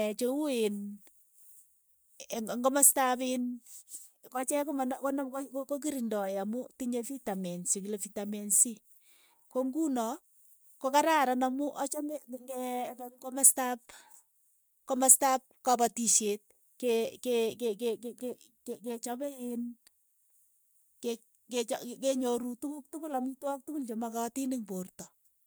che uu iin eng' komostaap iin kocheek koma na kon ko kirindoi amu tinyei fitamins che kile fitamin sii, ko nguno ko kararan amu achame ngepe komastap komastap kapatishet ke- ke- ke- kechapei iin ke- ke kenyoru tukuuk tukul amitwogik tukul che makatiin eng' poorto,